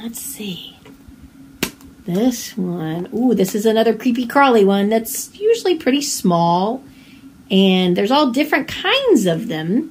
Let's see. This one. Ooh, this is another creepy crawly one that's usually pretty small. And there's all different kinds of them.